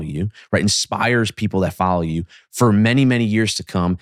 you, right? Inspires people that follow you for many many years to come,